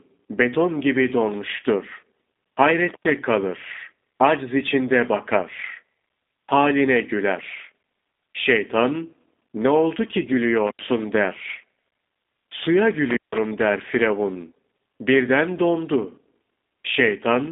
beton gibi donmuştur. Hayrette kalır, acz içinde bakar. Haline güler. Şeytan, ne oldu ki gülüyorsun der. Suya gülüyorum der Firavun. Birden dondu. Şeytan,